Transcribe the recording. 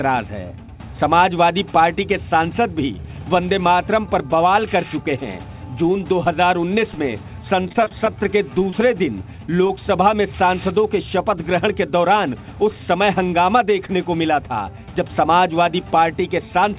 ऐतराज है समाजवादी पार्टी के सांसद भी वंदे मातरम पर बवाल कर चुके हैं जून 2019 में संसद सत्र के दूसरे दिन लोकसभा में सांसदों के शपथ ग्रहण के दौरान उस समय हंगामा देखने को मिला था जब समाजवादी पार्टी के सांसद